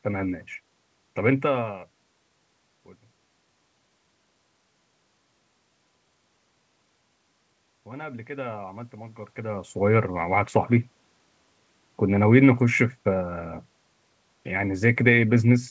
تمام ماشي طب انت قول- وانا قبل كده عملت متجر كده صغير مع واحد صاحبي كنا ناويين نخش في يعني زي كده ايه بيزنس